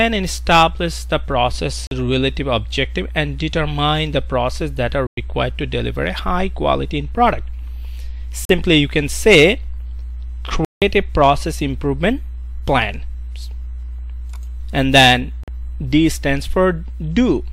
and establish the process relative objective and determine the process that are required to deliver a high quality in product simply you can say create a process improvement plan and then D stands for do